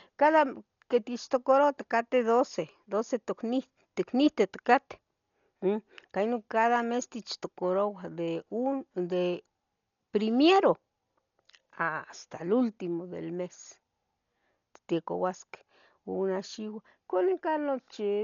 cada que tichtocaroua ticateh doce tocn ticniteh ticateh mm cainon cada mes techtocaroua de un de primiero hasta el último del mes ticouasqueh una xiua Cuali